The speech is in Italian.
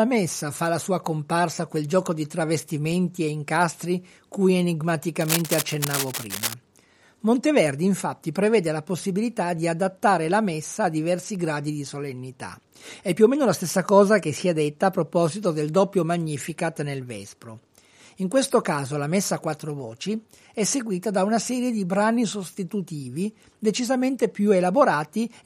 messa fa la sua comparsa quel gioco di travestimenti e incastri cui enigmaticamente accennavo prima. Monteverdi infatti prevede la possibilità di adattare la messa a diversi gradi di solennità. È più o meno la stessa cosa che si è detta a proposito del doppio Magnificat nel Vespro. In questo caso la messa a quattro voci è seguita da una serie di brani sostitutivi decisamente più elaborati